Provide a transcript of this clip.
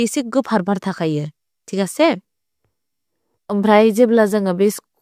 इसि गु फर्-फर् थकैअ। तिग से? अम् ब्रै, जे ब्लजन्ग बे